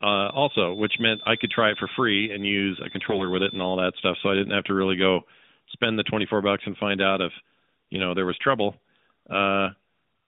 uh, also, which meant I could try it for free and use a controller with it and all that stuff. So I didn't have to really go spend the 24 bucks and find out if, you know, there was trouble. Uh,